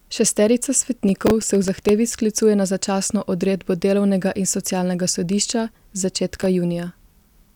Šesterica svetnikov se v zahtevi sklicuje na začasno odredbo delovnega in socialnega sodišča z začetka junija.